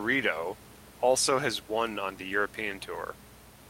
Garrido, also has won on the European Tour.